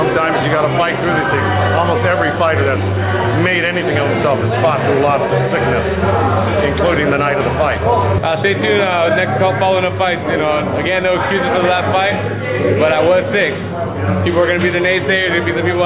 sometimes you got to fight through the things. Almost every fighter that's made anything of himself has fought through lots of sickness, including the night of the fight. Uh, stay tuned. Uh, next following up fights. You know, again, no excuses for the last fight, but I was sick. People are going to be the naysayers. Going to be the people